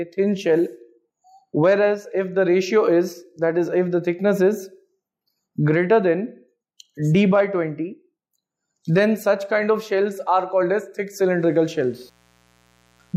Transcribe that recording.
a thin shell whereas if the ratio is that is if the thickness is greater than d by 20 then such kind of shells are called as thick cylindrical shells.